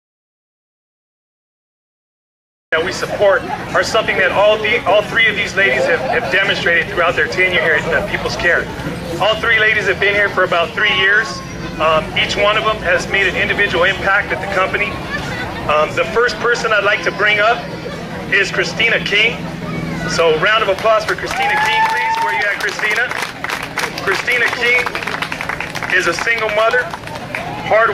that we support are something that all, the, all three of these ladies have, have demonstrated throughout their tenure here at People's Care. All three ladies have been here for about three years. Um, each one of them has made an individual impact at the company. Um, the first person I'd like to bring up is Christina King. So round of applause for Christina King, please. Where you at, Christina? Christina King is a single mother,